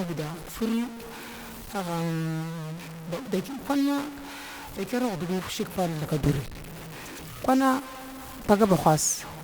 magda, furu agga bapalma aggan gudu shig pal thakadura kuuna kuna paga